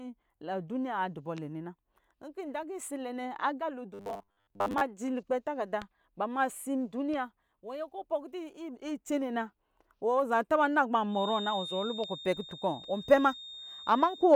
kɔ duniya adubɔ lɛnɛ na nkɔ idankɔ isilɛ nɛ agalo adubɔ ba ma dzi lukpɛ tagada ba ma dzi nduniya wɔ nyɛ kɔ ɔ pɔɔ kutu kɔ untsene na ɔ zataba na kɔ ba mɔrɔ na wɔnzɔrɔ lubɔ kɔ ɔ pɛ kutukɔ wɔnzantaba pɛkutu kɔ ma ama nkɔ